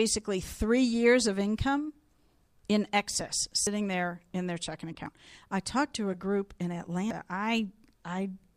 basically three years of income in excess sitting there in their checking account. I talked to a group in Atlanta. I I